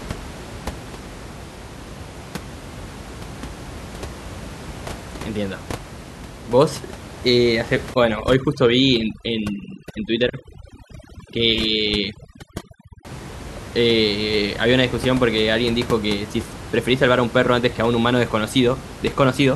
Entiendo. Vos, eh, hace, bueno, hoy justo vi en, en, en Twitter que eh, había una discusión porque alguien dijo que si preferís salvar a un perro antes que a un humano desconocido, desconocido,